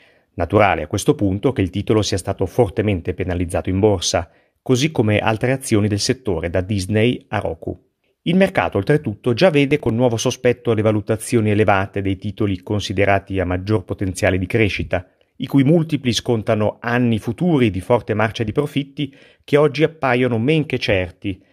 Naturale a questo punto che il titolo sia stato fortemente penalizzato in borsa così come altre azioni del settore da Disney a Roku. Il mercato oltretutto già vede con nuovo sospetto le valutazioni elevate dei titoli considerati a maggior potenziale di crescita, i cui multipli scontano anni futuri di forte marcia di profitti che oggi appaiono men che certi